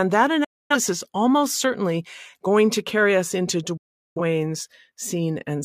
And that analysis is almost certainly going to carry us into Dwight Swain's scene and